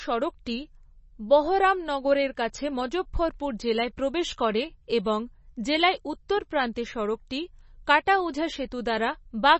সড়কটি বহরামনগরের কাছে মজঃফরপুর জেলায় প্রবেশ করে এবং জেলায় উত্তর প্রান্তে সড়কটি কাটাউঝা সেতু দ্বারা